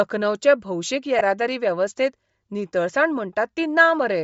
लखनौचे भौशीक येरादारी वेवस्थेंत नितळसाण म्हणटात ती ना मरे.